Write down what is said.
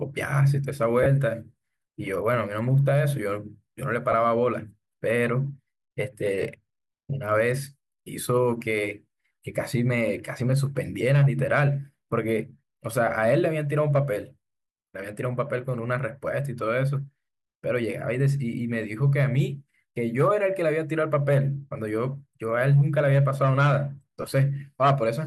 copiarse y toda esa vuelta. Y yo, bueno, a mí no me gusta eso, yo, yo no le paraba bola. Pero, este, una vez hizo que, que casi me, casi me suspendieran, literal. Porque, o sea, a él le habían tirado un papel, le habían tirado un papel con una respuesta y todo eso. Pero llegaba y, dec- y- y me dijo que a mí, que yo era el que le había tirado el papel, cuando yo, yo a él nunca le había pasado nada. Entonces, ah, por esas